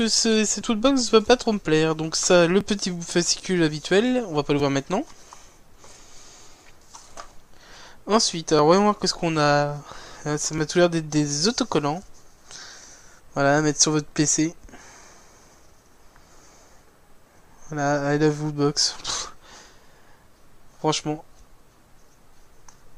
ce, cette ne va pas trop me plaire. Donc ça, le petit fascicule habituel, on va pas le voir maintenant. Ensuite, alors voyons voir qu'est-ce qu'on a. Ah, ça m'a tout l'air d'être des autocollants. Voilà, à mettre sur votre PC. La I love Woodbox. Franchement.